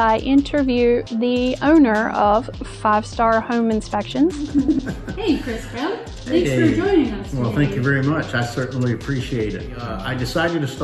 I interview the owner of Five Star Home Inspections. hey, Chris Brown. Thanks hey. for joining us. Well, thank you very much. I certainly appreciate it. Uh, I decided to start